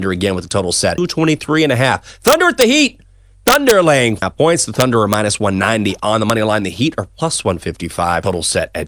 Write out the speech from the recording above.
under again with the total set 223 and a half. Thunder at the Heat. Thunder laying four half points. The Thunder are minus 190 on the money line. The Heat are plus 155. total set at